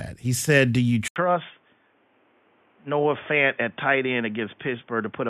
at. He said, "Do you trust Noah Fant at tight end against Pittsburgh to put